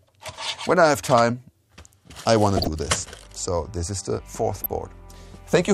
when I have time, I want to do this. So this is the fourth board. Thank you